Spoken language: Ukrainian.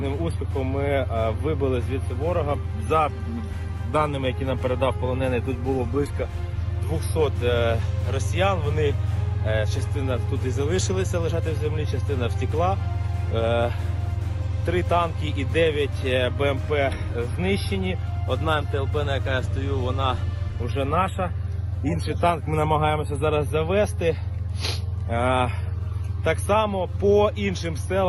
успіхом ми э, вибили звідси ворога. За даними, які нам передав полонений, тут було близько 200 е, росіян. Вони е, частина тут і залишилися лежати в землі, частина втекла. Е, три танки і 9 БМП знищені. Одна МТЛП, на яка я стою, вона вже наша. Інший танк ми намагаємося зараз завести. Так само по іншим селам